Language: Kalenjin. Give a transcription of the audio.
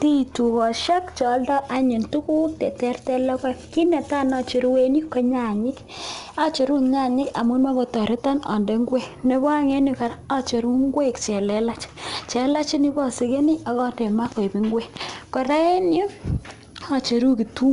canteenchu tukoshek che aldai anyun tuguk cheterter ak logoek. ki netai acheru eng yu ko nyanyek, acheru nyanyek amuu ipkotartea ande ingwek nebaeng acheruu ngwek chelelach. chelelach pasegeni akande maa koek ngwek. kora eng yuu acheru kitunguik